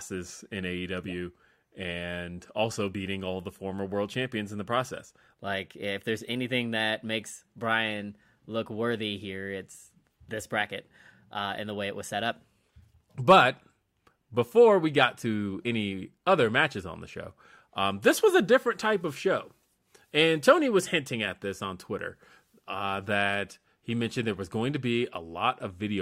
losses in AEW yeah. and also beating all the former world champions in the process. Like, if there's anything that makes Brian look worthy here, it's this bracket uh, and the way it was set up. But before we got to any other matches on the show, um, this was a different type of show. And Tony was hinting at this on Twitter uh, that he mentioned there was going to be a lot of video